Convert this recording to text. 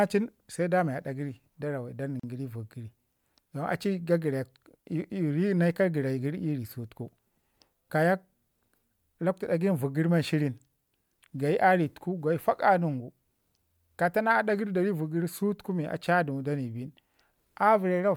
cin se da mai ada gəri rawen gəri vək gəri. A ci gagərayak nai ka garayu gəri ii ri sutuku. Kayak lawktu dagau nin vək gəri shrin gayi a ri tuku gayi fak ningu, kata na aɗa gəri da ri vək gəri sutuku mi aci a dəma da ni bin a vəre rawa